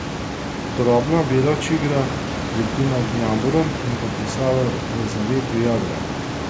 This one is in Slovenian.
Drobna bela čigra lebdi nad jamborom in poplesava v zavetju jadra.